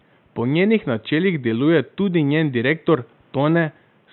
Po njenih načelih deluje tudi njen direktor Tone